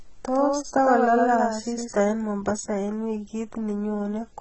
tos tot kolala asista en mombasa en wigit ninyone